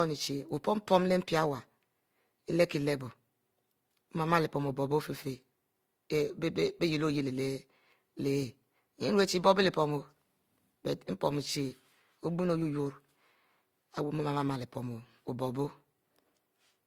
ochinchic opom leh mpi awu ilekielo omale lepom obubo ofie-fieh bic yele-yele